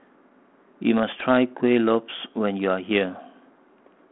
YOU must Try Kueh Lopes when YOU Are here